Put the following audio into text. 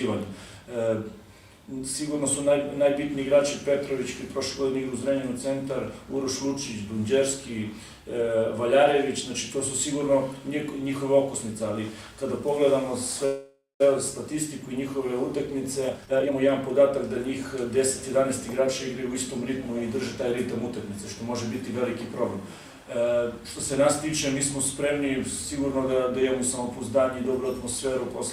sigurno su naj, najbitni igrači Petrović koji prošle godine igra u Zrenjanu centar, Uroš Lučić, Dunđerski, e, Valjarević, znači to su sigurno njihove okusnice, ali kada pogledamo sve statistiku i njihove utakmice, e, imamo jedan podatak da njih 10-11 igrača igra u istom ritmu i drže taj ritam utakmice, što može biti veliki problem. E, što se nas tiče, mi smo spremni sigurno da, da imamo samopouzdanje i dobru atmosferu posle,